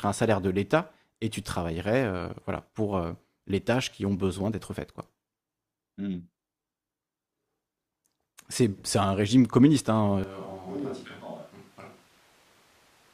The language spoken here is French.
un salaire de l'État et tu travaillerais voilà, pour les tâches qui ont besoin d'être faites. Quoi. Mmh. C'est un régime communiste hein, euh, en, pratique. Hein. Mm,